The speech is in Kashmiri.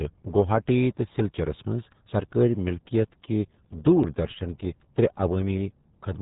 گوہاٹی تہٕ سِلچَرس منٛز سركٲرۍ مِلکِیت کہِ دوٗر درشَنٕکہِ ترٛےٚ عَوامی خٕدمَتٕۍ